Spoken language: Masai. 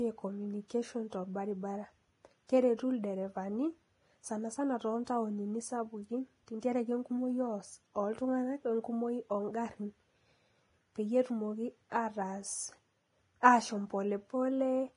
ee Communication tolbarbara keretu ilderevani sanasana toontowni sapukin, injere kekukom iltung'anak ongarin petumoki ashom akiti pei